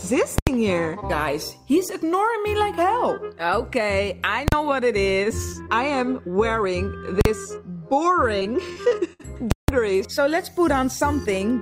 existing here? Guys, he's ignoring me like hell. Okay, I know what it is. I am wearing this boring dungarees. So let's put on something